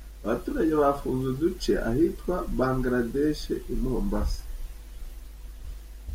Abaturage bafunze uduce ahitwa Bangladesh i Mombasa.